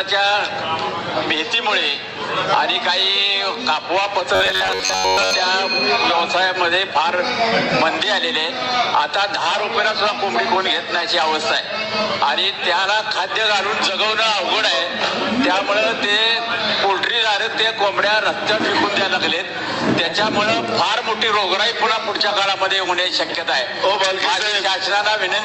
भीतीमुळे आणि काही कापवा पसरलेल्या असल्यामुळं त्या व्यवसायामध्ये फार मंदी आलेली आहे आता दहा रुपयाला सुद्धा कोंबडी कोण घेत नाही अशी अवस्था आहे आणि त्याला खाद्य घालून जगवणं अवघड आहे त्यामुळं ते पोल्ट्रीधारक ते कोंबड्या रस्त्यात विकून द्यायला लागलेत त्याच्यामुळं फार मोठी रोगराई पुन्हा पुढच्या काळामध्ये होण्याची शक्यता आहे माझी शासनाला विनंती